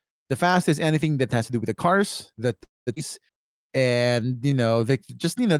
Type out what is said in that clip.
the fast is anything that has to do with the cars, that the chase, and you know, the, just you know,